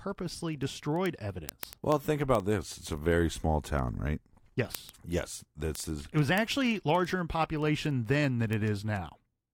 purposely destroyed evidence. Well, think about this. It's a very small town, right? Yes. Yes. This is. It was actually larger in population then than it is now.